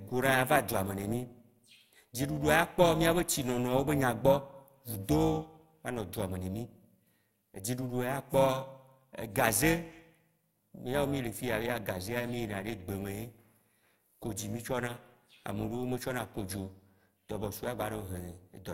kuran ya va dzua me ne mì, dziɖuɖu ya kpɔ mìabe tsinonowo be nya gbɔ, vudowo anɔ dzua me ne mì. Dziɖuɖua ya kpɔ gaze mìawo mì le fiya fia ya gazea, mì yina ɖe gbe me ye, kodzui mìtsɔna, ameɖewo metsɔna kodzuiwo o tɔbɔsu abɔ ɖewo hein,